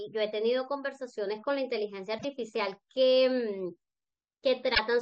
yo he tenido conversaciones con la inteligencia artificial que, mm, que tratan